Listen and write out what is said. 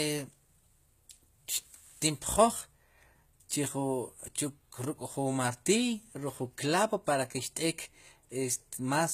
xtin pjooj chiju chuju ruk'jun martiy ruk' jun clavo para ke xt'ek est más